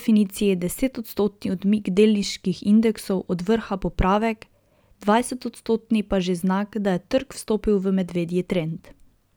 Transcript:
definiciji je desetodstotni odmik delniških indeksov od vrha popravek, dvajsetodstotni pa že znak, da je trg vstopil v medvedji trend.